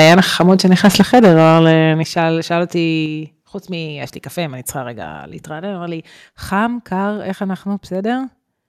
החמוד שנכנס לחדר, אמר לי, שאל, שאל אותי, חוץ מ... יש לי קפה, אם אני צריכה רגע להתרענן, אמר לי, חם, קר, איך אנחנו, בסדר?